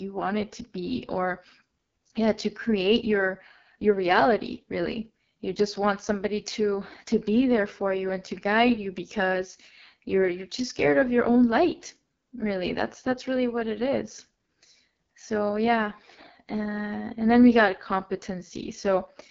want it to be or yeah to create your your reality really you just want somebody to to be there for you and to guide you because you're you're too scared of your own light really that's that's really what it is so yeah uh, and then we got competency so